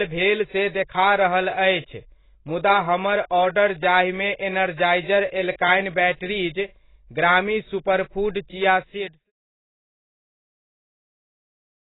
भेल से देखा रहल अछि, मुदा हमर ऑर्डर जाहिमे एनरजाइज़र एल्कलाइन बैटरीज, ग्रामी सुपरफूड चिया सीड्स आ अल्फ़ा एट गुआवा जूस